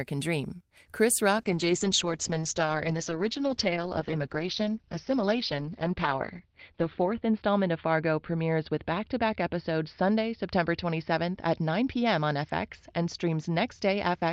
dream. Chris Rock and Jason Schwartzman star in this original tale of immigration, assimilation, and power. The fourth installment of Fargo premieres with back to back episodes Sunday, September 27th at 9 p.m. on FX and streams next day FX